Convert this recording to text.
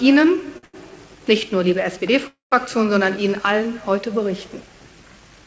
Ihnen, nicht nur liebe SPD-Fraktion, sondern Ihnen allen heute berichten.